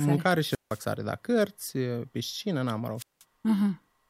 Mâncare relaxare, da. Cărți, piscină, n-am, mă rog. Aha.